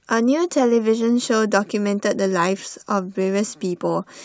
a new television show documented the lives of various people